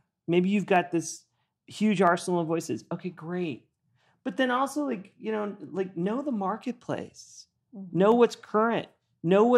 maybe you've got this huge arsenal of voices okay great but then also like you know like know the marketplace mm-hmm. know what's current know